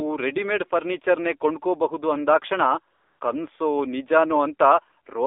readymade ಫರ್ನೀಚರ್ನೇ ಕೊಂಡ್ಕೊಬಹುದು ಅಂದಾಕ್ಷಣ ಕನ್ಸೋ ನಿಜಾನೋ ಅಂತ